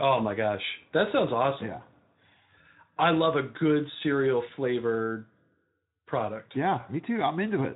Oh my gosh, that sounds awesome. Yeah, I love a good cereal flavored product. Yeah, me too. I'm into it.